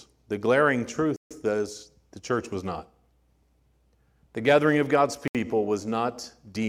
The glaring truth is the church was not. The gathering of God's people was not